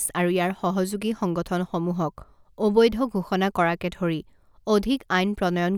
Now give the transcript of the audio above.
আৰু ইয়াৰ সহযোগী সংগঠনসমূহক অবৈধ ঘোষণা কৰাকে ধৰি অধিক আইন প্ৰণয়ন